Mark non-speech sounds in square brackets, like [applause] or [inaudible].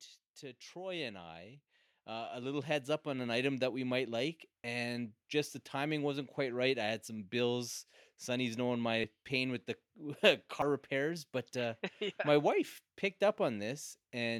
to Troy and I. Uh, a little heads up on an item that we might like, and just the timing wasn't quite right. I had some bills. Sonny's knowing my pain with the [laughs] car repairs, but uh, [laughs] yeah. my wife picked up on this and